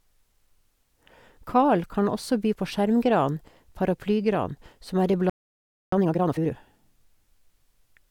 Karl kan også by på skjermgran (paraplygran), som er ei blanding av gran og furu.